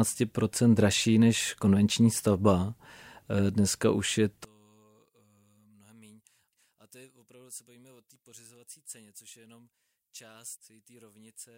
10-15% dražší než konvenční stavba. Eh, dneska už je to eh, mnohem míň. A to je opravdu, se bojíme o té pořizovací ceně, což je jenom část té rovnice,